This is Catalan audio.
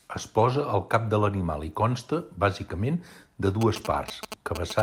Es posa al cap de l'animal i consta, bàsicament, de dues parts: cabeçada